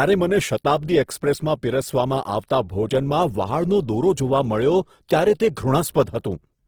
જ્યારે મને શતાબ્દી એક્સપ્રેસમાં પીરસવામાં આવતા ભોજનમાં વાળનો દોરો જોવા મળ્યો ત્યારે તે ધૃણાસ્પદ હતું.